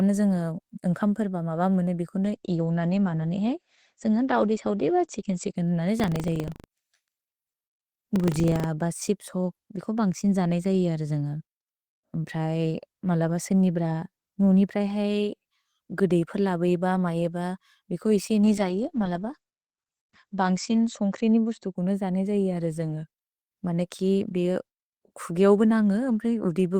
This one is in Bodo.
जन्ग एन्कम्सखलिन, मबमुने बिकुन इओन ने, मन ने है, जन्गन् दव्दि सव्दि ब त्सेकेन् त्सेकेन् नने जने जये। भुजिअ, ब छिप्स् हुक्, बिको बन्ग्सिन् जने जये अर जन्ग। भ्रै, मलब सिनिब्र, न्गुनि ब्रै है गदेइ फलबै ब, मये ब, बिको इसि ने जये मलब। भन्ग्सिन् सोन्क्रि नि बुस्तु खुन जने जये अर जन्ग। मन कि बिअ खुगिऔ बनन्ग अम्रे उदि